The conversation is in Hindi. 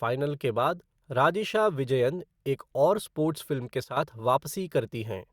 फ़ाइनल के बाद, राजिशा विजयन एक और स्पोर्ट्स फ़िल्म के साथ वापसी करती हैं।